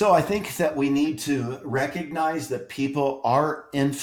So I think that we need to recognize that people are